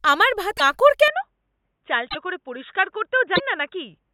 আমার ভাতে কাঁকর কেন? চালটা করে পরিষ্কার করতেও না নাকি?